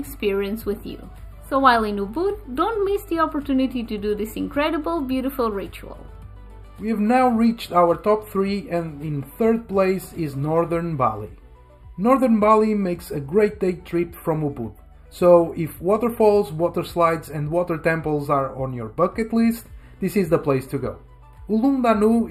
experience with you. So while in Ubud, don't miss the opportunity to do this incredible, beautiful ritual. We have now reached our top 3 and in third place is Northern Bali. Northern Bali makes a great day trip from Ubud. So if waterfalls, water slides and water temples are on your bucket list, this is the place to go. Ulun Danu